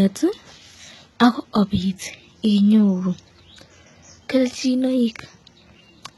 ak kobit inyoru kelchinoik